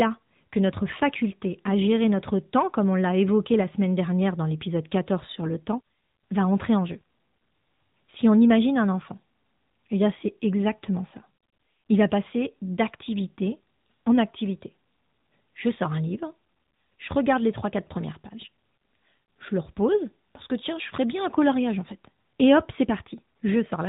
là que notre faculté à gérer notre temps, comme on l'a évoqué la semaine dernière dans l'épisode 14 sur le temps, va entrer en jeu. Si on imagine un enfant, eh bien c'est exactement ça. Il va passer d'activité en activité. Je sors un livre, je regarde les 3-4 premières pages, je le repose, parce que tiens, je ferais bien un coloriage en fait. Et hop, c'est parti. Je sors la